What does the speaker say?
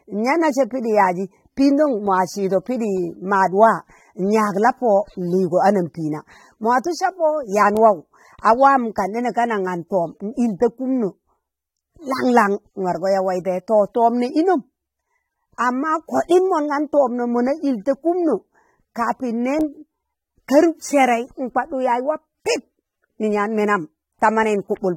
nya nase pidi yaaji, pịndọng mọwa sịjọ pịdị maad wa n yaag la pọ n lịga anambẹẹna ma watụ sa pọ yaan wawụ a wam kana neeg ka nga tọm n ịl ta kụmnụ lanlang n warko ya waị taịjẹ, tọm nẹ ịnọm amma kọɗịm mọngan tọmnọ mọna ịl tọ kụmnọ kafin nẹẹn karup serei nkwaaɗụk yaaj wa pịp mịn yaan mẹnam ta manai nkubul